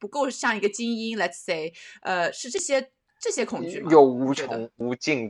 不够像一个精英，Let's say，呃，是这些这些恐惧。有无穷无尽